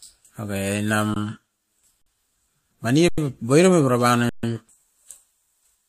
Avai inam manibut boirum avara ban noimit,